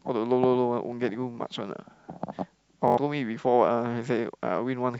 all the low low low won't won't get you much one ah oh told me before uh he say I win one